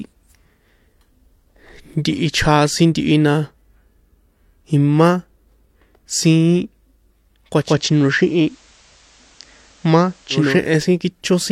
ntihi chjasin ntihi na imá siín kuachji̱noxíhin má chi̱no̱xéhi sin kícho